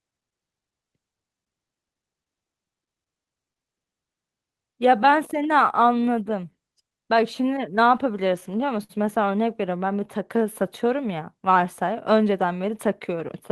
Ya ben seni a- anladım. Bak şimdi ne yapabilirsin biliyor musun? Mesela örnek veriyorum ben bir takı satıyorum ya varsay. Önceden beri takıyorum.